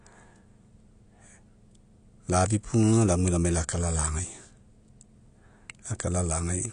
Lafipugu ga lamue, lamai laka lalagai, laka lalagai.